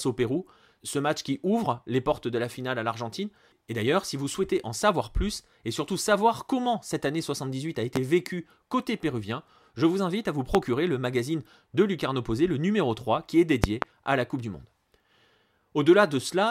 au Pérou, ce match qui ouvre les portes de la finale à l'Argentine, et d'ailleurs, si vous souhaitez en savoir plus et surtout savoir comment cette année 78 a été vécue côté péruvien, je vous invite à vous procurer le magazine de Lucarno Posé, le numéro 3, qui est dédié à la Coupe du Monde. Au-delà de cela,